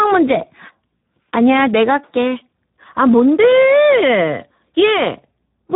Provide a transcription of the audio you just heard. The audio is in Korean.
문제. 아니야, 내가 할게. 아, 뭔데? 예.